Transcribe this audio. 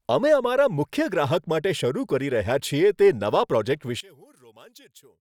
અમે અમારા મુખ્ય ગ્રાહક માટે શરૂ કરી રહ્યા છીએ તે નવા પ્રોજેક્ટ વિશે હું રોમાંચિત છું.